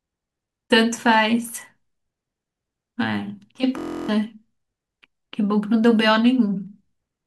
Tanto faz. Ai, que né? Que bom que não deu BO nenhum.